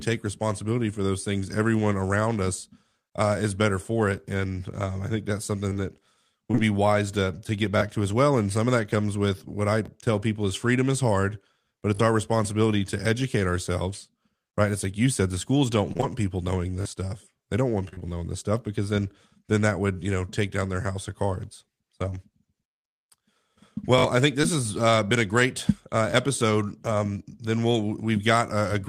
take responsibility for those things everyone around us uh, is better for it. And um, I think that's something that would be wise to to get back to as well. And some of that comes with what I tell people is freedom is hard, but it's our responsibility to educate ourselves. Right? It's like you said, the schools don't want people knowing this stuff. They don't want people knowing this stuff because then then that would you know take down their house of cards. So. Well, I think this has uh, been a great uh, episode. Um, then we'll we've got a, a